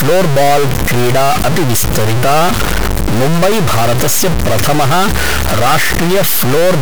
ऴ्लोर्बाल्‌ क्रीडा अपि विस्तरिता, मुम्बै भारतस्य प्रथमः राष्ट्रियऴ्लोर्बाल्‌विजेता